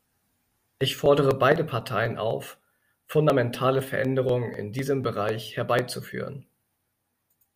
Ich fordere beide Parteien auf, fundamentale Veränderungen in diesem Bereich herbeizuführen.